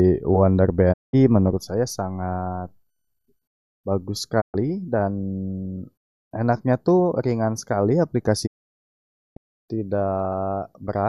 Wonder BNI menurut saya sangat bagus sekali dan enaknya tuh ringan sekali aplikasinya tidak berat